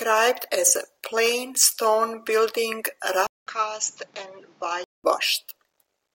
described as "a plain stone building rough cast and whitewashed".